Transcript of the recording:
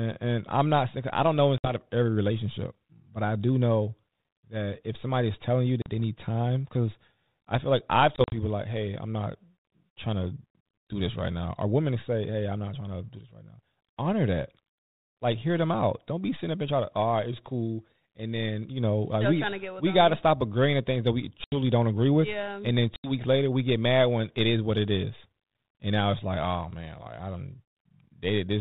and, and I'm not, I don't know inside of every relationship, but I do know that if somebody is telling you that need time, because I feel like I've told people like, hey, I'm not trying to do this right now. Or women say, hey, I'm not trying to do this right now. Honor that. Like, hear them out. Don't be sitting up and try to, all right, it's cool. And then, you know, like we, we got to stop agreeing to things that we truly don't agree with. Yeah. And then two weeks later, we get mad when it is what it is. And now it's like, oh, man, like I don't dated